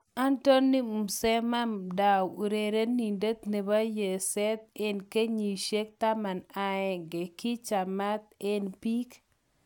Anthony Mmesoma Madu, urerenidet nebo yeset eng kenyishek 11 kichamat eng peek